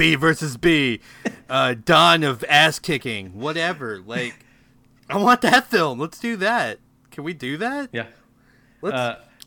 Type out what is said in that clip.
B versus B. Uh, Dawn of ass kicking. Whatever. Like, I want that film. Let's do that. Can we do that? Yeah. Let's. Uh,